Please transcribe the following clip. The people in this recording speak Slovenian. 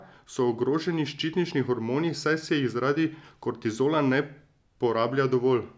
so ogroženi ščitnični hormoni, saj se jih zaradi kortizola ne porablja dovolj.